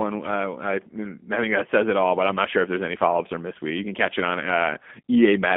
one. Uh, I, I, think that says it all, but I'm not sure if there's any follow ups or miss. We you can catch it on uh, EA Madden